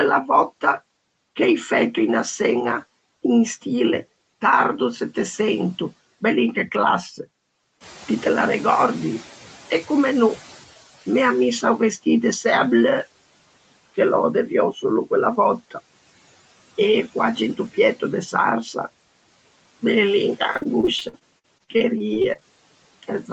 quella vòtta che ei fæto unna çeña in stile 'tardo Setteçento', bellin che classe". "Ti te l'arregòrdi?". "E comme no! M'ea missa o vestî de sæa bleu, che l'ò deuviou solo quella vòtta". "E e quagge into piato sensa sarsa!". "Bellin che angoscia!". "Che rie!". "E